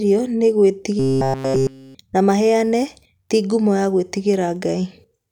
irio nĩ gwĩtigĩra Ngai, na maheeni ti ngumo ya gwĩtigĩra Ngai.